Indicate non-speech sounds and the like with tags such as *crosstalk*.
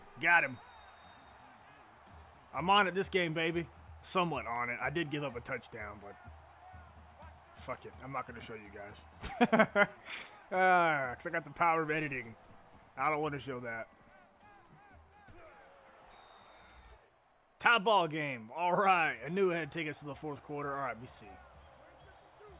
Got him. I'm on it this game, baby. Somewhat on it. I did give up a touchdown, but fuck it. I'm not going to show you guys. Because *laughs* ah, uh, I got the power of editing. I don't want to show that. Tie ball game. All right. I knew head had tickets to the fourth quarter. All right, let me see.